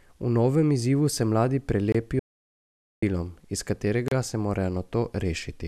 V novem izzivu se mladi prelepijo lepilom, iz katerega se morajo nato rešiti.